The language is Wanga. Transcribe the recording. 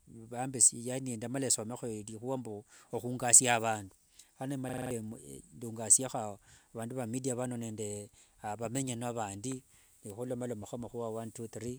yaanindamala esomeho erihua mbu ehuungasia avandu, lano emalanga ndiungasie avandu va media vano nde vamenyenia vandi, nehulomalomaho mahua one two three,